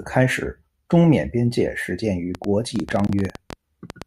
开始中缅边界始见于国际章约。